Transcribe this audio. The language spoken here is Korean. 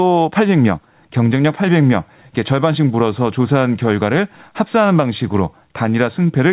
800명, 경쟁력 800명 이렇게 절반씩 물어서 조사한 결과를 합산한 방식으로 단일화 승패를